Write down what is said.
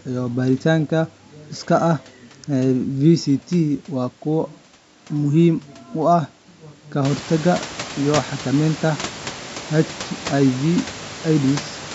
iyo baaritaanka iskaa ah ee VCT waa kuwo muhiim u ah ka hortagga iyo xakamaynta HIV/AIDSka.